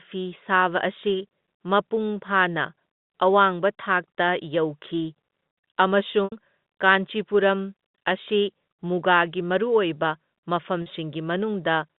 ꯐꯤ ꯁꯥꯕ ꯑꯁꯤ ꯃꯄꯨꯡ ꯐꯥꯅ ꯑꯋꯥꯡꯕ ꯊꯥꯛꯇ ꯌꯧꯈꯤ ꯑꯃꯁꯨꯡ ꯀꯥꯟꯆꯤꯄꯨꯔꯝ ꯑꯁꯤ ꯃꯨꯒꯥꯒꯤ ꯃꯔꯨꯑꯣꯏꯕ ꯃꯐꯝꯁꯤꯡꯒꯤ ꯃꯅꯨꯡꯗ